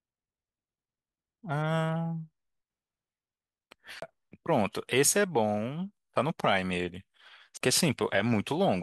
Ah, pronto. Esse é bom. Tá no Prime ele. que assim, pô, é muito longo.